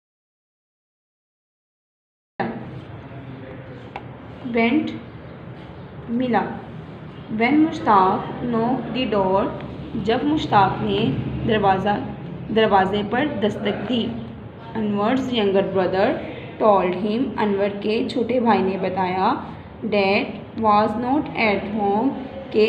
mila went mila when mushtaq knocked the door जब मुश्ताक ने दरवाज़ा दरवाजे पर दस्तक दी Anwar's younger brother told him Anwar के छोटे भाई ने बताया dad was not at home के